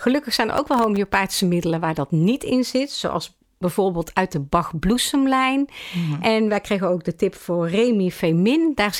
Gelukkig zijn er ook wel homeopathische middelen waar dat niet in zit, zoals bijvoorbeeld uit de Bach-bloesemlijn. Mhm. En wij kregen ook de tip voor Remi Femin. Daar